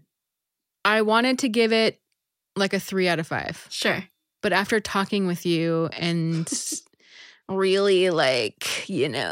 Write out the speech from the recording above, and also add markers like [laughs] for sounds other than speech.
I wanted to give it like a three out of five. Sure. But after talking with you and [laughs] really, like, you